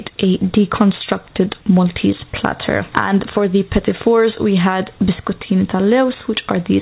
a deconstructed Maltese platter. And for the petit fours, we had biscottini tal-lewz, which are these